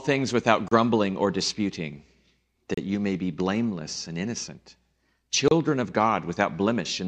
things without grumbling or disputing, that you may be blameless and innocent, children of God without blemish in